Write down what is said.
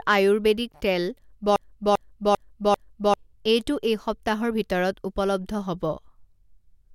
আয়ুৰ্বেদিক তেল এইটো এই সপ্তাহৰ ভিতৰত ঊপলব্ধ হ'ব।